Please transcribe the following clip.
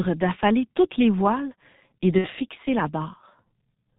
d'affaler toutes les voiles et de fixer la barre.